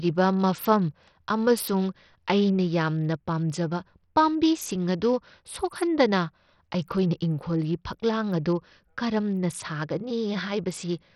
ꯂꯩꯔꯤꯕ ꯃꯐꯝ ꯑꯃꯁꯨꯡ ꯑꯩꯅ ꯌꯥꯝꯅ ꯄꯥꯝꯖꯕ ꯄꯥꯝꯕꯤꯁꯤꯡ ꯑꯗꯨ ꯁꯣꯛꯍꯟꯗꯅ ꯑꯩꯈꯣꯏꯅ ꯏꯪꯈꯣꯜꯒꯤ ꯐꯛꯂꯥꯡ ꯑꯗꯨ ꯀꯔꯝꯅ ꯁꯥꯒꯅꯤ ꯍꯥꯏꯕꯁꯤ